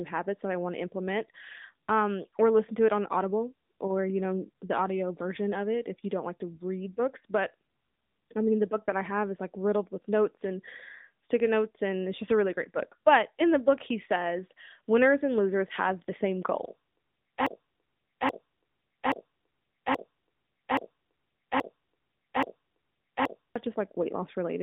habits that I want to implement, um, or listen to it on Audible or, you know, the audio version of it if you don't like to read books. But I mean, the book that I have is like riddled with notes and sticky notes, and it's just a really great book. But in the book, he says winners and losers have the same goal. not just like weight loss related,